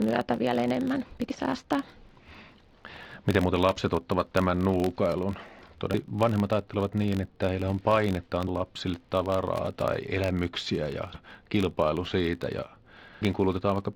myötä vielä enemmän piti säästää. Miten muuten lapset ottavat tämän nuukailun? Todennäköisesti vanhemmat ajattelevat niin, että heillä on painetta antaa lapsille tavaraa tai elämyksiä ja kilpailu siitä ja kuitenkin kulutetaan, vaikka